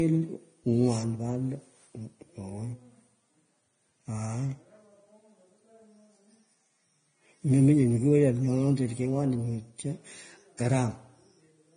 ngwan pat lo, owoi aai. Mengit nye ye chi lo kingwanit nyu tya, karam.